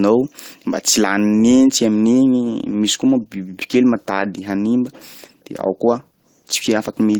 azonao mba tsy lanin'ny nintsy amin'igny misy koa moa bibibiby kely ma tady hanimba de ao koa tsy afaky